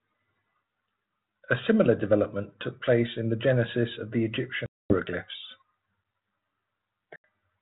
A similar development took place in the genesis of the Egyptian hieroglyphs.